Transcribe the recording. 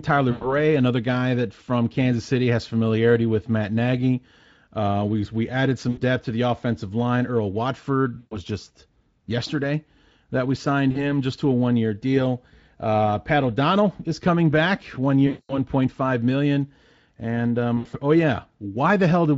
Tyler Bray, another guy that from Kansas City has familiarity with Matt Nagy. Uh, we we added some depth to the offensive line. Earl Watford, was just yesterday that we signed him just to a one year deal. Uh, Pat O'Donnell is coming back one year, 1.5 million. And um, oh yeah, why the hell did